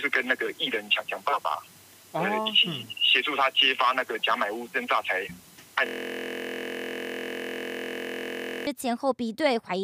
是跟那个艺人强强爸爸一起协助他揭发那个假买屋真诈财。案师前后比对，怀疑